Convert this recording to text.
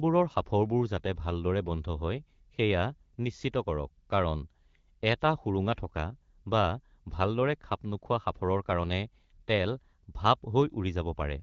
সাঁফৰবোৰ ভালদৰে বন্ধ হয় যাতে সেইয়া নিশ্চিত কৰক, কাৰণ এটা সুৰুঙা থকা বা ভালদৰে খাপ নোখোৱা সাঁফৰৰ কাৰণে তেল ভাপ হৈ উৰি যাব পাৰে।